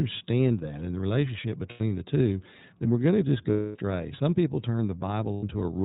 understand that and the relationship between the two, then we're going to just go astray. Some people turn the Bible into a rule